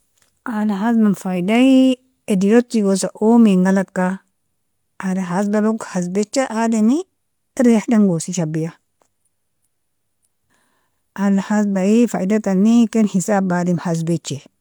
Ala hasaban faidaie, idelog tigosa awmngalagka ala hasabalog, hassbija adami iryahdangosi shabiaa ala hassabaie, faidatani ken hisaba adam hassbija.